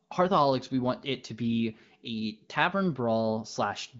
Heartholics, we want it to be a tavern brawl slash